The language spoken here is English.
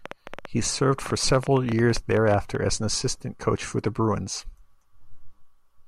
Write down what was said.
He served for several years thereafter as an assistant coach for the Bruins.